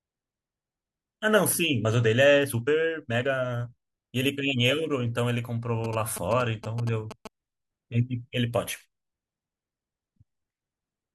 ah, não, sim, mas o dele é super, mega. E ele ganha em euro, então ele comprou lá fora, então deu. Ele, ele pode.